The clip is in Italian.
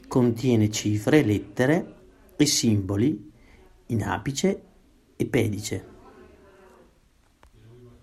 Contiene cifre, lettere e simboli in apice e pedice.